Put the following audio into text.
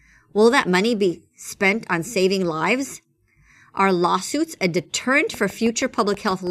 Will that money be spent on saving lives? Are lawsuits a deterrent for future public health